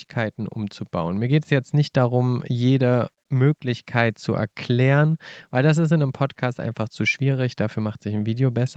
Möglichkeiten umzubauen. Mir geht es jetzt nicht darum, jede Möglichkeit zu erklären, weil das ist in einem Podcast einfach zu schwierig, dafür macht sich ein Video besser,